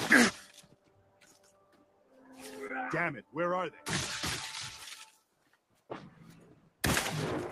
Damn it, where are they?